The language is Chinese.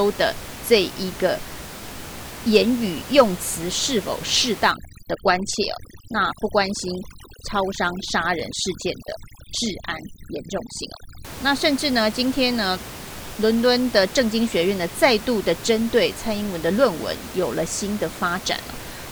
的这一个言语用词是否适当的关切哦，那不关心超商杀人事件的治安严重性哦，那甚至呢今天呢？伦敦的政经学院呢，再度的针对蔡英文的论文有了新的发展了。